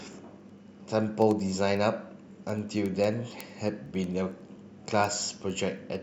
temple design up until then had been class project at